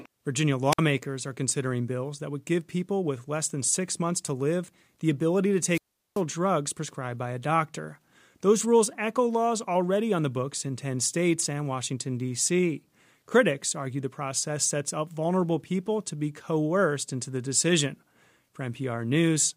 Virginia lawmakers are considering bills that would give people with less than six months to live the ability to take drugs prescribed by a doctor. Those rules echo laws already on the books in 10 states and Washington, D.C. Critics argue the process sets up vulnerable people to be coerced into the decision. For NPR News,